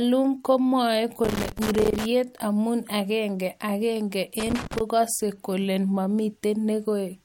komwoe kole urarien amun agenge agenge en kokasen kolen mamiten